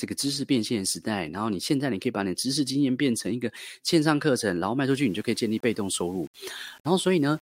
这个知识变现时代，然后你现在你可以把你的知识经验变成一个线上课程，然后卖出去，你就可以建立被动收入。然后所以呢，